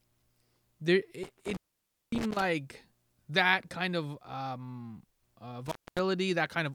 There, it, like that kind of um, uh, vulnerability, that kind of